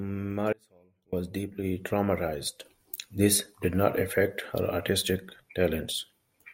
Marisol was deeply traumatized, this did not affect her artistic talents.